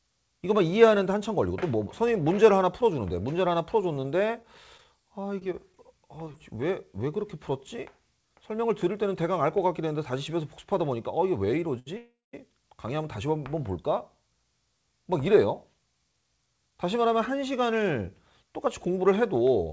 이거만 이해하는데 한참 걸리고 또 뭐 선생님 문제를 하나 풀어주는데 문제를 하나 풀어줬는데 아 이게 아 왜왜 왜 그렇게 풀었지? 설명을 들을 때는 대강 알 것 같긴 했는데 다시 집에서 복습하다 보니까 어 이게 왜 이러지? 강의 한번 다시 한번 볼까? 막 이래요. 다시 말하면 한 시간을 똑같이 공부를 해도